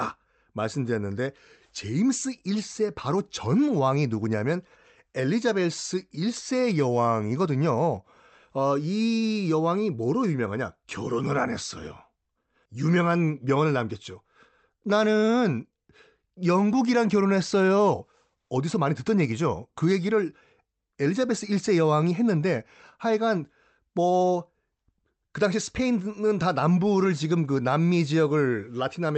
말씀드렸는데 제임스 1세 바로 전 왕이 누구냐면 엘리자베스 1세 여왕이거든요. 어, 이 여왕이 뭐로 유명하냐? 결혼을 안 했어요. 유명한 명언을 남겼죠. 나는 영국이랑 결혼했어요. 어디서 많이 듣던 얘기죠. 그 얘기를 엘리자베스 1세 여왕이 했는데 하여간 뭐그 당시 스페인은 다 남부를 지금 그 남미 지역을 라틴